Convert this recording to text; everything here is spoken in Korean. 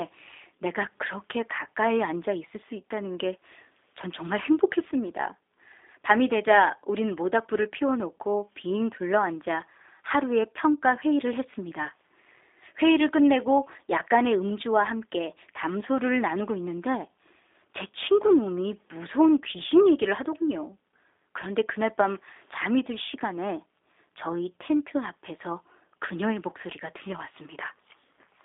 내가 그렇게 가까이 앉아 있을 수 있다는 게 전 정말 행복했습니다. 밤이 되자 우린 모닥불을 피워놓고 빙 둘러앉아 하루의 평가 회의를 했습니다. 회의를 끝내고 약간의 음주와 함께 담소를 나누고 있는데 제 친구 놈이 무서운 귀신 얘기를 하더군요. 그런데 그날 밤 잠이 들 시간에 저희 텐트 앞에서 그녀의 목소리가 들려왔습니다.